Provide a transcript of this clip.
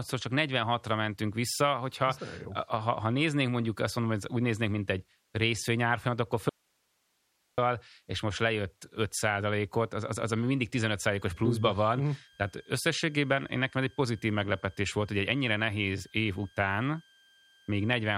csak 46-ra mentünk vissza, hogyha ha, ha, néznénk mondjuk, azt mondom, hogy úgy néznénk, mint egy részvény árfolyamat, akkor fölment és most lejött 5%-ot, az, az, az ami mindig 15%-os pluszba mhm. van. Mm. Tehát összességében én nekem egy pozitív meglepetés volt, hogy egy ennyire nehéz év után még